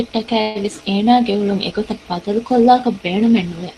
ސިރާޖަށްޓަކައި ވިޔަސް އޭނާގެ އުޅުން އެގޮތަށް ބަދަލު ކޮށްލާކަށް ބޭނުމެއް ނުވެ